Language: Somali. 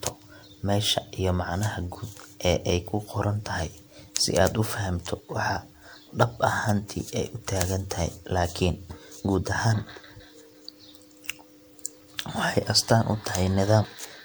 meesha iyo macnaha guud ee ay ku qoran tahay, si aad u fahamto waxa dhab ahaantii ay u taagan tahay. Laakiin guud ahaan, waxay astaan u tahay nidaam, adeeg,